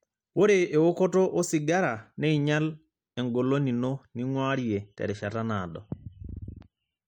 Ore eokoto osigara neinyal engolon ino ninguarie terishata naado.